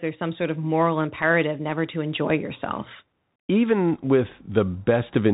there's some sort of moral imperative never to enjoy yourself. Even with the best of